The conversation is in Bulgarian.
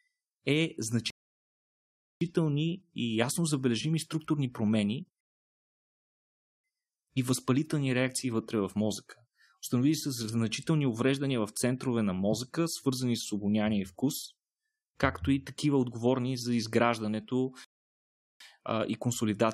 е значителни и ясно забележими структурни промени и възпалителни реакции вътре в мозъка. Установи се значителни увреждания в центрове на мозъка, свързани с обоняние и вкус, както и такива отговорни за изграждането а, и консолидацията